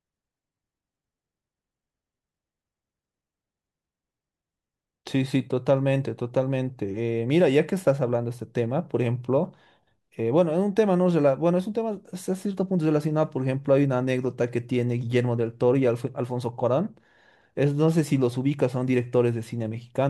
Sí, sí, totalmente, totalmente. Eh, mira, ya que estás hablando de este tema, por ejemplo, eh, bueno, es un tema no rela- bueno, es un tema hasta cierto punto relacionado, por ejemplo, hay una anécdota que tiene Guillermo del Toro y Alf- Alfonso Corán. Es, no sé si los ubicas, son directores de cine mexicanos.